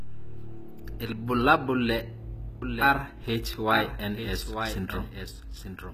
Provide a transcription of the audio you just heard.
ilbulabul le RHYNS syndrome.